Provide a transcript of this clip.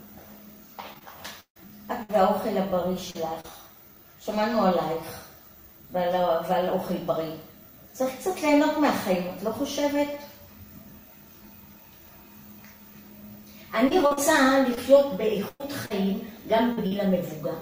את והאוכל הבריא שלך. שמענו עלייך ועל, ועל אוכל בריא. צריך קצת ליהנות מהחיים, את לא חושבת? אני רוצה לחיות באיכות חיים גם בגיל המבוגר.